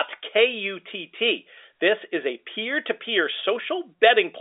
K U T T. This is a peer-to-peer social betting